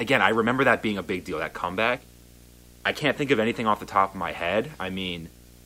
again, I remember that being a big deal. That comeback. I can't think of anything off the top of my head. I mean,